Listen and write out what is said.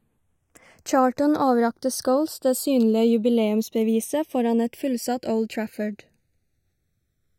Charlton overrakte Scholes det synlige jubileumsbeviset foran et fullsatt Old Trafford.